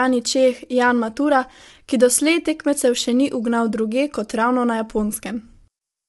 brani Čeh Jan Matura, ki doslej tekmecev še ni ugnal drugje kot ravno na Japonskem.